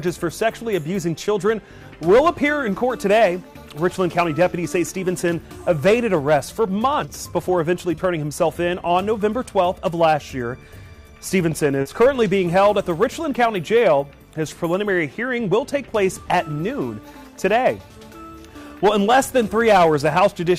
for sexually abusing children, will appear in court today. Richland County deputies say Stevenson evaded arrest for months before eventually turning himself in on November 12th of last year. Stevenson is currently being held at the Richland County Jail. His preliminary hearing will take place at noon today. Well, in less than three hours, the House Judiciary